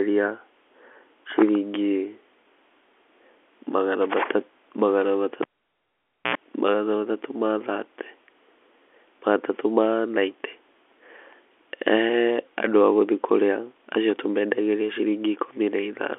ciringi magana matatũ thate, matatũ ma naite. Andũ a gũthi kũria acio tũmendagĩria ciringi ikũmi na ithano,